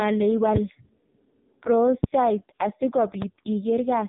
ale iwal browsait asikopit iger